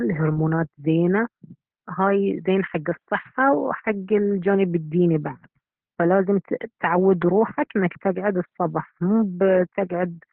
الهرمونات زينة هاي زين حق الصحة وحق الجانب الديني بعد فلازم تعود روحك انك تقعد الصبح مب تقعد